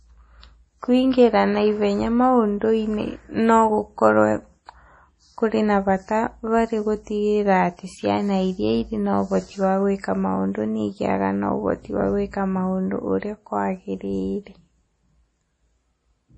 Kũingĩra na ihenya maũndũ-inĩ no gũkorũo kũrĩ kwa bata harĩ gũtigĩrĩra atĩ ciana iria irĩ na ũhoti wa gwĩka maũndũ nĩ igĩaga na ũhoti wa gwĩka maũndũ ũrĩa kwagĩrĩire.